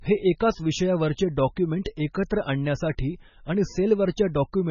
हे एकाच विषयावरचॆ डॉक्युमेंट एकत्र आणण्यासाठी आणि सेलवरच्या डॉक्युमेंटचे